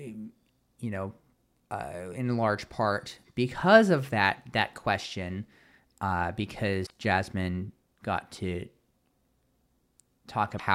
you know, uh, in large part because of that that question, uh, because Jasmine got to talk